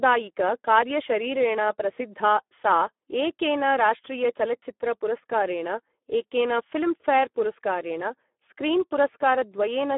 कार्यशरीरेण प्रसिद्धा सा एकेन राष्ट्रिय चलच्चित्र पुरस्कारेण, एकेन ऴिल्म्ऴेर् पुरस्कारेण, स्क्रीन् पुरस्कारद्वयेन